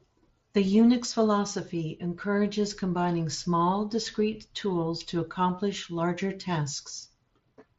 The Unix philosophy encourages combining small, discrete tools to accomplish larger tasks.